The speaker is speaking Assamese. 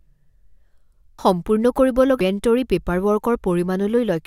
সম্পূৰ্ণ কৰিব লগা ইনভেণ্টৰী পেপাৰৱৰ্কৰ পৰিমাণলৈ লক্ষ্য